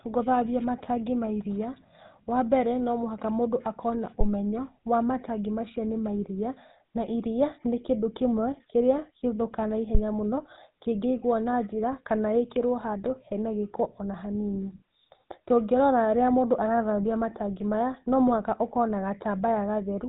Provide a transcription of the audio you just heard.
ngũthambia matangi ma iria, wa mbere no mũhaka mũndũ akorwo na ũmenyo wa matangi macio ni ma iria. Na iria nĩ kĩndũ kĩmwe kĩrĩa gĩthũkaga na ihenya mũno kingĩigwo na njĩra kana ĩkĩrwo handũ hena gĩko ona hanini. Tũngĩrora rĩrĩa mũndũ arathambia matangi maya no mũhaka ũkorwo na gatambaya gatheru,